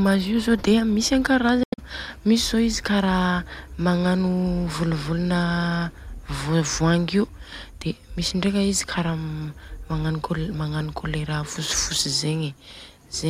Frômazy io zô dia misy ankarazagny io, misy kara magnano volovolona voa voangy io, dia misy ndreka izy kara magnano kolera fotsy fotsy zegny. Zegny